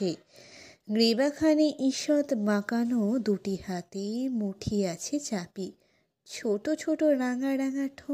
গ্রেবাখানে ঈষৎ বাঁকানো দুটি হাতে মুঠি আছে চাপি ছোট ছোট রাঙা রাঙা